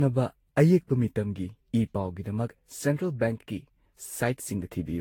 ꯑꯀꯛꯅꯕ ꯑꯌꯦꯛꯄ ꯃꯤꯇꯝꯒꯤ ꯏ ꯄꯥꯎꯒꯤꯗꯃꯛ ꯁꯦꯟꯇ꯭ꯔꯦꯜ ꯕꯦꯡꯛꯀꯤ ꯁꯥꯏꯠꯁꯤꯡꯗ ꯊꯤꯕꯤꯌꯨ꯫